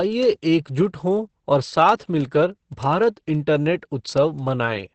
आइए एकजुट हों और साथ मिलकर भारत इंटरनेट उत्सव मनाएं।